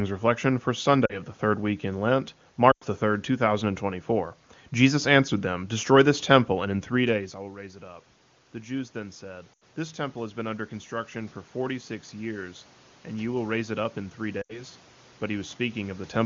Reflection for Sunday of the third week in Lent, March the 3rd, 2024. Jesus answered them, Destroy this temple, and in three days I will raise it up. The Jews then said, This temple has been under construction for forty six years, and you will raise it up in three days? But he was speaking of the temple